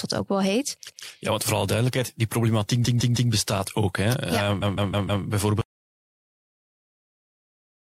dat ook wel heet. Ja, want vooral duidelijkheid, die problematiek bestaat ook. Hè? Eh, bijvoorbeeld studentenleven